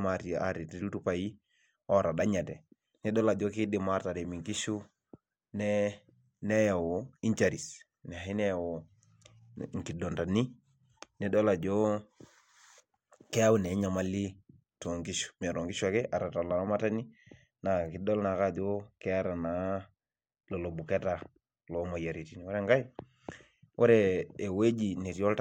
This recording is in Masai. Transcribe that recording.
netii iltupai. ootadanyate Nidol ajo kidim aatarem nkishu neyau, injuries ashu neyau, nkidontani. nidol ajo, keyau naa enyamali tiatua nkishu ake, otalaramatani. naa idol naa ake ajo keeta, naa lelo buketa lol moyiaritin. ore enkae, ore ewueji netii oltaka